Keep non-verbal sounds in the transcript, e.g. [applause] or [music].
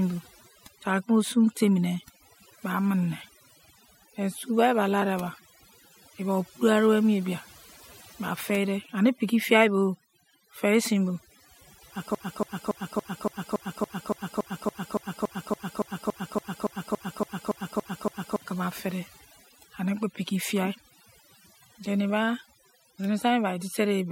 bo tarakumo osun ber femmine bai minine [unintelligible] iba opuru opur fenis nei figar bo temi sein bo aku ba feider anikpopiki fingar then bai zini fuime bai edispe